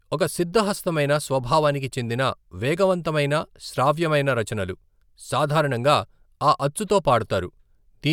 ఒక సిద్ధహస్తమైన స్వభావానికి చెందిన వేగవంతమైన శ్రావ్యమైన రచనలు, సాధారణంగా ఆ అచ్చుతో పాడతారు,